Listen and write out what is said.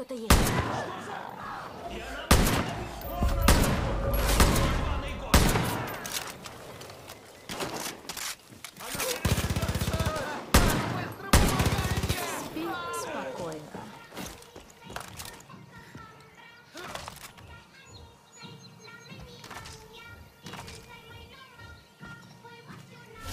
кто-то есть.